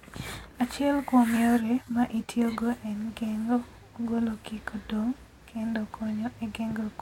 Achiel kuom yore ma itiyogo en geng'o ogolo kik odong kendo konyo e geng'o